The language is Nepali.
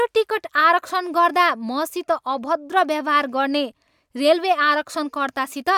टिकट आरक्षण गर्दा मसित अभद्र व्यवहार गर्ने रेलवे आरक्षणकर्तासित